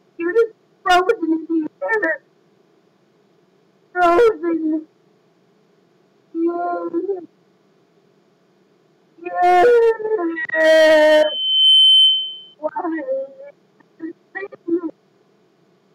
You're just frozen in the air. Frozen. Why?